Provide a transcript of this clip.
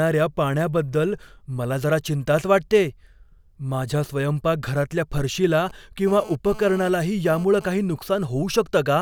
गळणाऱ्या पाण्याबद्दल मला जरा चिंताच वाटतेय, माझ्या स्वयंपाकघरातल्या फरशीला किंवा उपकरणालाही यामुळं काही नुकसान होऊ शकतं का?